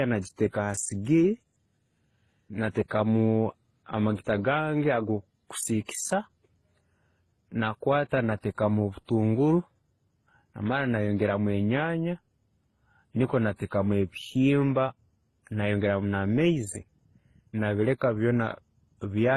nagiteeka ha sigiri, nateekamu amagita gange ag'okusiikisa, nakwata nateekamu obutunguru, namara nayongeramu enyaanya, nikwo nateekamu ebihimba, nayongeramu na'maizi, nikwo nabireka byahya